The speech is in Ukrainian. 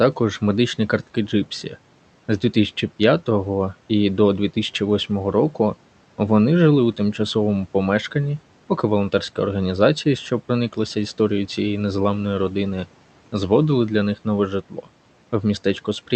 також медичні картки Джипсі. З 2005 і до 2008 року вони жили у тимчасовому помешканні, поки волонтерські організації, що прониклися історією цієї незламної родини, зводили для них нове житло в містечко